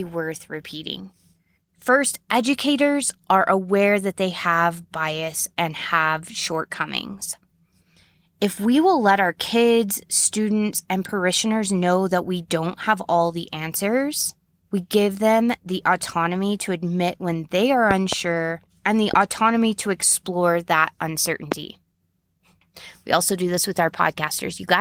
worth repeating. First, educators are aware that they have bias and have shortcomings if we will let our kids, students, and parishioners know that we don't have all the answers, we give them the autonomy to admit when they are unsure and the autonomy to explore that uncertainty. We also do this with our podcasters. You guys,